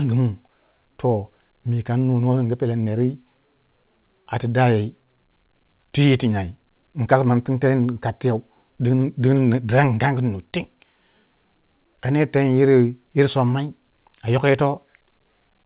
gangu mu toh mi kannui no ning peleni nerii a tu dayai twi yir ti nyai inkas min in tirtei inkar twiyou dingin dirangin gangu in nu teng ka ner ten yiri yi ti sommai a yoko yito